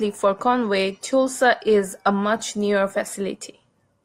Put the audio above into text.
for Conway, Tulsa is a much newer facility.